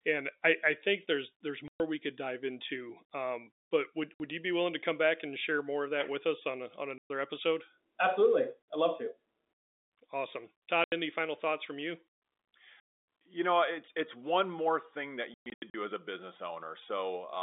and I, I, think there's there's more we could dive into. Um, but would would you be willing to come back and share more of that with us on on another episode? Absolutely, I'd love to. Awesome, Todd. Any final thoughts from you? you know it's it's one more thing that you need to do as a business owner so